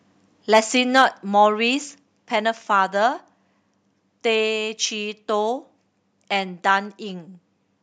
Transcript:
Lancelot Maurice Pennefather Tay Chee Toh and Dan Ying